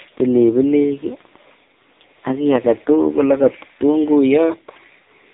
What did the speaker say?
pilipilik ak kii aketukul okot itunguyot